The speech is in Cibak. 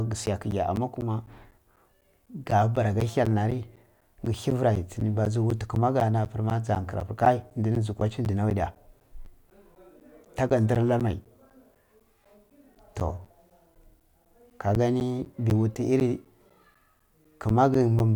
gi suwa gige amma kuma ga bwa ka hyal nari ki hifiratini ba ju wuti kuma ginarma ya nkira pir kai ndin kwagini dinawai taga ndira nar mai toh ka gani bewutu iri kimage